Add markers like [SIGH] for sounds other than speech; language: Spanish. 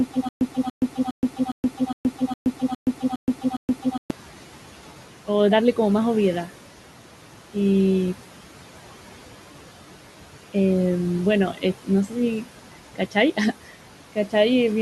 o darle como más obviedad. Y em, bueno, eh, no sé si, ¿cachai? [LAUGHS] ¿Cachai? Es